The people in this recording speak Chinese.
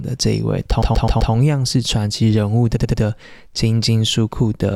的这一位，同样是传奇人物的金晶书库的